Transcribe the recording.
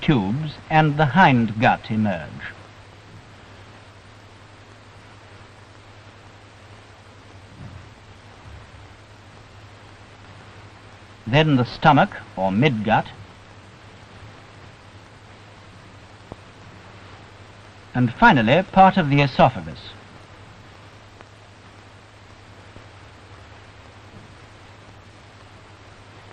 tubes and the hind gut emerge. then the stomach or midgut, and finally part of the esophagus.